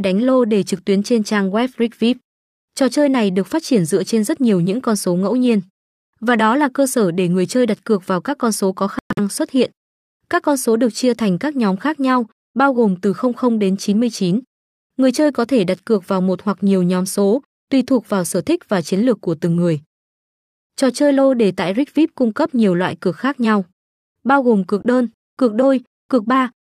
đánh lô đề trực tuyến trên trang web Rigvip. Trò chơi này được phát triển dựa trên rất nhiều những con số ngẫu nhiên. Và đó là cơ sở để người chơi đặt cược vào các con số có khả năng xuất hiện. Các con số được chia thành các nhóm khác nhau, bao gồm từ 00 đến 99. Người chơi có thể đặt cược vào một hoặc nhiều nhóm số, tùy thuộc vào sở thích và chiến lược của từng người. Trò chơi lô đề tại Rigvip cung cấp nhiều loại cược khác nhau, bao gồm cược đơn, cược đôi, cược ba,